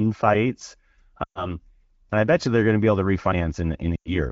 and five eighths. Um, and I bet you they're going to be able to refinance in, in a year